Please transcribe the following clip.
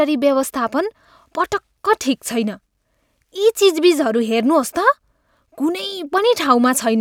व्यवस्थापन पटक्क ठिक छैन। यी चिजबिजहरू हेर्नुहोस् त, कुनै पनि ठाउँमा छैनन्।